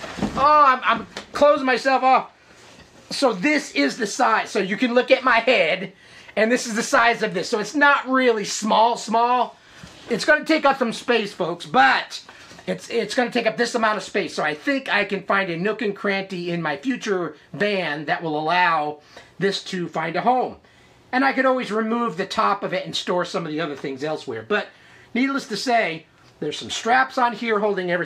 Oh, I'm, I'm closing myself off. So this is the size. So you can look at my head, and this is the size of this. So it's not really small, small. It's going to take up some space, folks, but it's, it's going to take up this amount of space. So I think I can find a nook and cranny in my future van that will allow this to find a home. And I could always remove the top of it and store some of the other things elsewhere. But needless to say, there's some straps on here holding